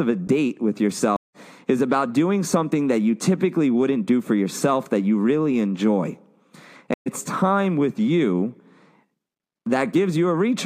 of a date with yourself is about doing something that you typically wouldn't do for yourself that you really enjoy and it's time with you that gives you a